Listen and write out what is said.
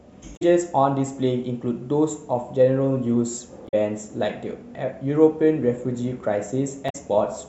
images on display include those of general news events like the European refugee crisis sports